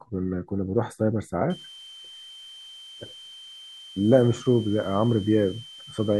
كنا كنا بنروح سايبر ساعات لا مش روبي لا عمرو دياب قصاد